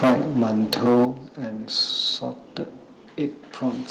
mantou and Salted Egg